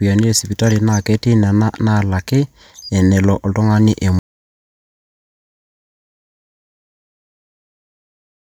iropiyiani esipitali naa ketii nena naalaki enelo oltung'ani emuei,